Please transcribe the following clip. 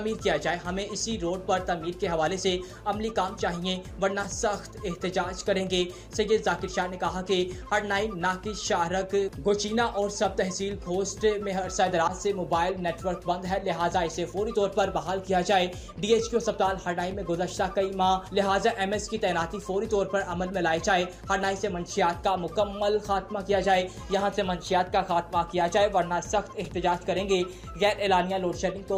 तमीर किया जाए हमें इसी रोड पर तमीर के हवाले से अमली काम चाहिए वरना सख्त एहतजाज करेंगे सैयद जाकिर शाह ने कहा शाह के हरनाई नाकी शाहरक गोचीना और सब तहसील खोस्ट में सदराज से मोबाइल नेटवर्क बंद है लिहाजा इसे फौरी तौर पर बहाल किया जाए डी एच क्यू अस्पताल हरनाई में गुजशत कई माह लिहाजा एम एस की तैनाती फौरी तौर पर अमल में लाई जाए हरनाई से मंशियात का मुकम्मल खात्मा किया जाए यहाँ से मंशियात का खात्मा किया जाए वरना सख्त एहतजाज करेंगे गैर एलानिया लोड शेडिंग को